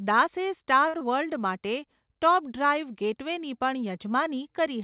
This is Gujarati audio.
દાસે સ્ટાર વર્લ્ડ માટે ટોપ ડ્રાઇવ ગેટવેની પણ યજમાની કરી